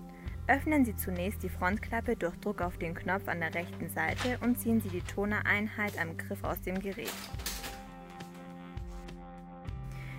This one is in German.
Öffnen Sie zunächst die Frontklappe durch Druck auf den Knopf an der rechten Seite und ziehen Sie die Tonereinheit am Griff aus dem Gerät.